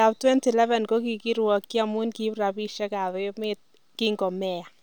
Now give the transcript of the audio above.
ab 2011 kokirwokyi amun kiib rapishek kap emet kinko Meya.